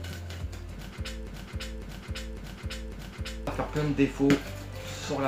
à faire plein de défauts sur la